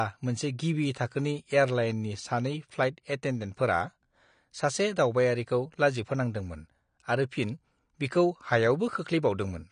मोनसे गिबि थाखोनि एयारलाइननि सानै फ्लाइट एटेन्डेन्टफोरा सासे दावबायारिखौ लाजिफोनांदोंमोन आरो फिन बिखौ हायावबो खोख्लैबावदोंमोन!